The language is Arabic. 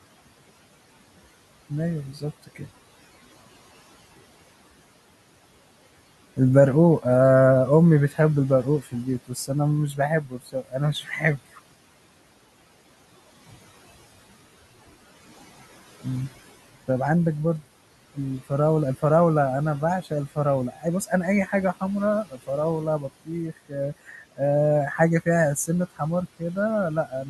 ايوه بالظبط كده البرقوق آه امي بتحب البرقوق في البيت بس انا مش بحبه بصراحة انا مش بحبه مم. طب عندك برضه الفراولة الفراولة أنا بعشق الفراولة أي بص أنا أي حاجة حمرا فراولة بطيخ آه، آه، حاجة فيها سنة حمار كده لا أنا